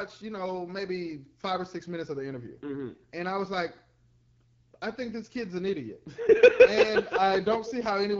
watched you know maybe five or six minutes of the interview, mm-hmm. and I was like, I think this kid's an idiot, and I don't see how anyone